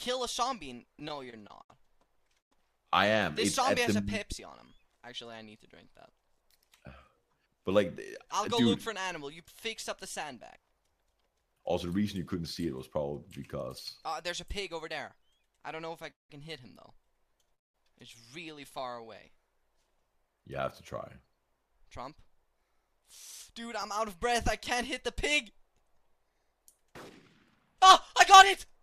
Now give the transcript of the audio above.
kill a zombie. No, you're not. I am. This zombie has the... a Pepsi on him. Actually, I need to drink that. But like, I'll go dude, look for an animal. You fixed up the sandbag. Also, the reason you couldn't see it was probably because uh, there's a pig over there. I don't know if I can hit him, though. It's really far away. You have to try. Trump? Dude, I'm out of breath. I can't hit the pig. Ah! I got it!